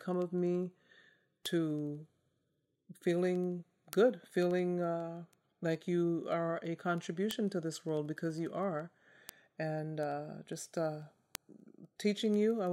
of me to feeling good, feeling uh, like you are a contribution to this world because you are, and uh, just uh, teaching you. I